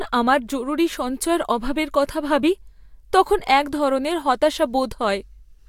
আমার জরুরী সঞ্চয়ের অভাবের কথা ভাবি তখন এক ধরনের হতাশা বোধ হয়।